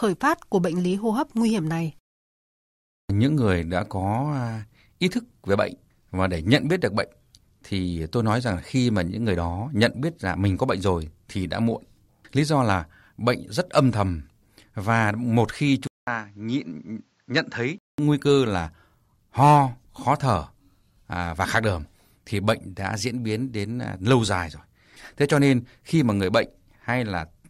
khởi phát của bệnh lý hô hấp nguy hiểm này. Những người đã có à, ý thức về bệnh và để nhận biết được bệnh thì tôi nói rằng khi mà những người đó nhận biết là mình có bệnh rồi thì đã muộn. Lý do là bệnh rất âm thầm và một khi chúng ta nhịn nhận thấy những nguy cơ là ho, khó thở à, và khạc đờm thì bệnh đã diễn biến đến à, lâu dài rồi. Thế cho nên khi mà người bệnh hay là